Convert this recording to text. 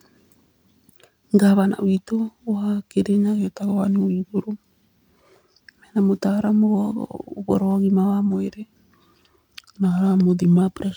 ngabanawitũ wa Kĩrĩnyaga etagwo Ann Waigũrũ mena mũtaramu wa ũgima wa mwĩrĩ na aramũthima pressure